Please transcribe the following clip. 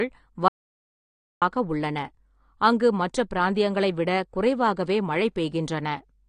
சமவெளிகளாக உள்ளன, அங்கு மற்ற பிராந்தியங்களை விட குறைவாகவே மழை பெய்கின்றன.